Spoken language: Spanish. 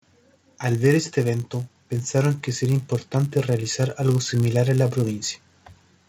Al ver este evento, pensaron que sería importante realizar algo similar en la provincia.